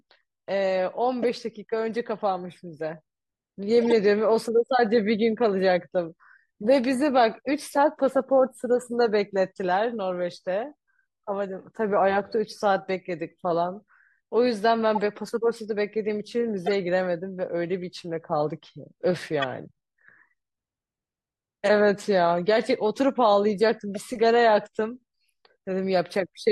E, 15 dakika önce kapanmış müze. Yemin ediyorum o sırada sadece bir gün kalacaktım. Ve bizi bak 3 saat pasaport sırasında beklettiler Norveç'te. Ama tabii ayakta 3 saat bekledik falan. O yüzden ben be pasaport sırası beklediğim için müzeye giremedim ve öyle bir içimde kaldı ki. Öf yani. Evet ya. Gerçek oturup ağlayacaktım. Bir sigara yaktım. Dedim yapacak bir şey